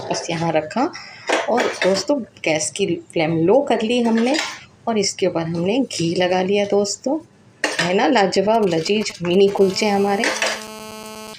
वापस यहाँ रखा और दोस्तों गैस की फ्लेम लो कर ली हमने और इसके ऊपर हमने घी लगा लिया दोस्तों है ना लाजवाब लजीज मिनी कुलचे हमारे